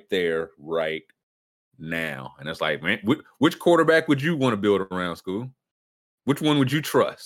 there, right now. And it's like, man, which quarterback would you want to build around school? Which one would you trust?